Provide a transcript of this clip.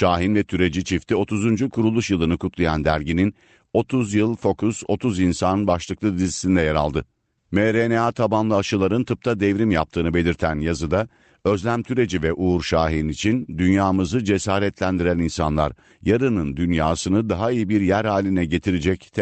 Şahin ve Türeci çifti 30. kuruluş yılını kutlayan derginin 30 Yıl Fokus 30 İnsan başlıklı dizisinde yer aldı. mRNA tabanlı aşıların tıpta devrim yaptığını belirten yazıda, Özlem Türeci ve Uğur Şahin için dünyamızı cesaretlendiren insanlar, yarının dünyasını daha iyi bir yer haline getirecek